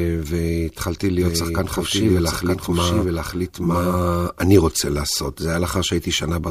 אה, והתחלתי להיות שחקן חופשי ולהחליט מה, מה אני רוצה לעשות. זה היה לאחר שהייתי שנה